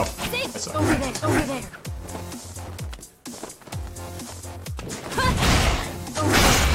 Oh, that's